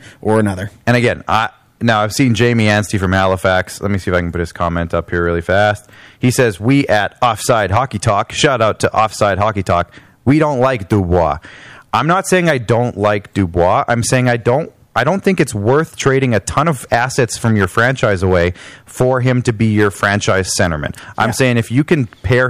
or another. And again, I now I've seen Jamie Anstey from Halifax. Let me see if I can put his comment up here really fast. He says, "We at Offside Hockey Talk. Shout out to Offside Hockey Talk. We don't like Dubois. I'm not saying I don't like Dubois. I'm saying I don't I don't think it's worth trading a ton of assets from your franchise away for him to be your franchise centerman. Yeah. I'm saying if you can pair